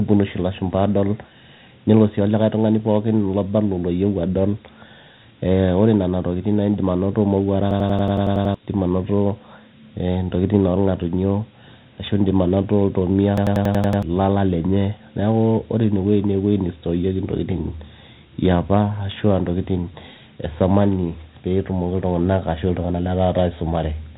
kepuonu oshi ilashumba aadol leno sii olikae tung'ani pooki lobanaa oloyieu adol eeh ore nena tokitin naaindim ake anoto mowuarak nindiim anoto ee intokitin oorng'atunyio ashu indiim anoto iltomia ilala lenye neeku ore ine wueji naa ewueji neisudorieki intokitin yiapa ashua intokitin e zamani peetumoki iltung'anak ashuu iltung'anak letaata aisumare.